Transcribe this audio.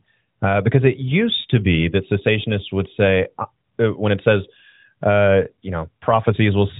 Uh, because it used to be that cessationists would say, uh, uh, when it says, uh, you know, prophecies will